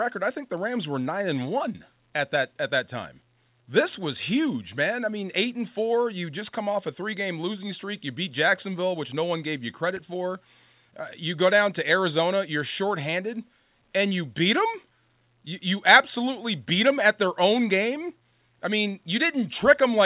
record. I think the Rams were nine and one at that at that time. This was huge, man. I mean, eight and four. You just come off a three-game losing streak. You beat Jacksonville, which no one gave you credit for. Uh, you go down to Arizona. You're shorthanded, and you beat them. You, you absolutely beat them at their own game. I mean, you didn't trick them like